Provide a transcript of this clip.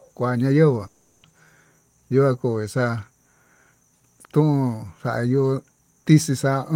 kuana yo'ó, yokuexa tuu xa'a yó tixixa